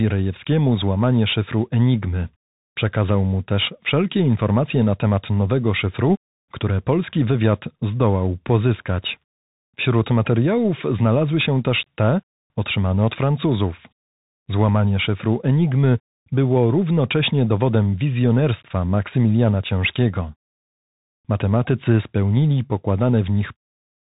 Rejewskiemu złamanie szyfru Enigmy. Przekazał mu też wszelkie informacje na temat nowego szyfru, które polski wywiad zdołał pozyskać. Wśród materiałów znalazły się też te otrzymane od Francuzów. Złamanie szyfru Enigmy było równocześnie dowodem wizjonerstwa Maksymiliana Ciężkiego. Matematycy spełnili pokładane w nich przez